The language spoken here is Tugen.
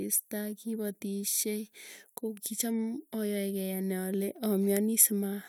asista kipatisyei. Ko kicham ayaegei anee alee amwanii simaa